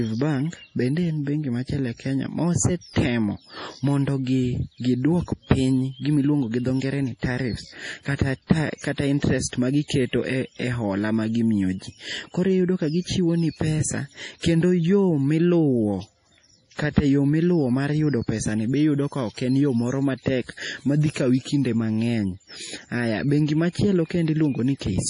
bank bende en bengi machielo e Kenya mosetemo mondo gidwok piny gimiluongo gi dho ngere ni taarifs kata interest magiketo e hola magimiyo ji, koro iyudomka gichiwoni pesa kendo yo miluwo kata yo miluwo mar yudo pesani biyudo ka ok en yo moro matek madhikawi kinde mang'eny. Aya bengi machielo kendo iluongo ni KCB.